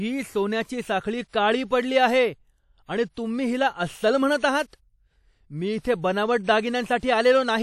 ही सोन्याची साखळी काळी पडली आहे आणि तुम्ही हिला अस्सल म्हणत आहात? मी इथे बनावट दागिन्यांसाठी आलेलो